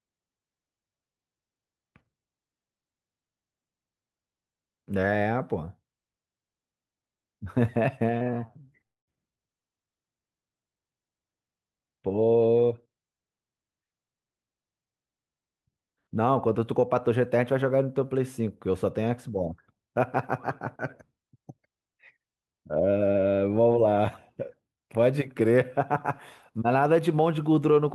É, pô. Pô. Não, quando tu comprar teu GTA, a gente vai jogar no teu Play 5, que eu só tenho Xbox. É, vamos lá. Pode crer. Mas nada de mão de gordura no